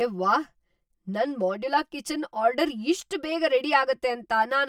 ವಾಹ್! ನನ್ modular kitchen order ಇಷ್ಟ್ ಬೇಗ ರೆಡಿ ಆಗುತ್ತೆ ಅಂತ ನಾನ್